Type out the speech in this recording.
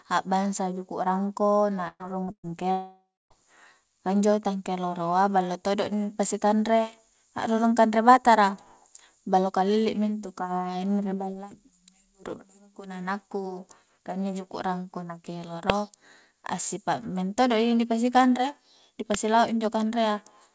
a'bangsa juku' rangko na a'rurung utang keloro ka injo utang keloro a ballo todo ni pasi kanre a'rurung kanre batara ballo kalilli m intu ka inni ri balla na ngai burukneng ku na anakku ka inni juku' rangko na keloro a'sipa mentodo i ni pasi kanre di pasilau' injo kanrea